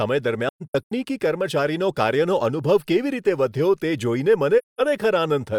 સમય દરમિયાન તકનીકી કર્મચારીનો કાર્યનો અનુભવ કેવી રીતે વધ્યો તે જોઈને મને ખરેખર આનંદ